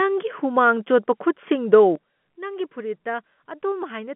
ꯅꯪꯒꯤ ꯍꯨꯃꯥꯡ ꯆꯣꯠꯄ ꯈꯨꯠꯁꯤꯡꯗꯣ ꯅꯪꯒꯤ ꯐꯨꯔꯤꯠꯇ ꯑꯗꯨꯝꯍꯥꯏꯅ